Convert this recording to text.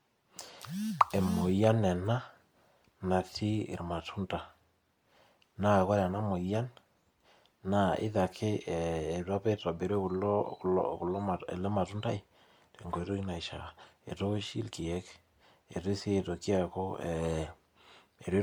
Emoyian ena naatii ir matunda naa ore ena moyian naa either ake eitu apa itobiri kulo ele matunda i tenkoitoi naishaa eitu eoshi irkeek, eitu siii eitu